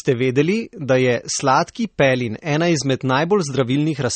ste vedeli, da je sladki pelin ena izmed najbolj zdravilnih